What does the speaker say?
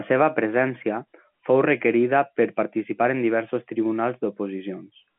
seva presència fou requerida per participar en diversos tribunals d’oposicions.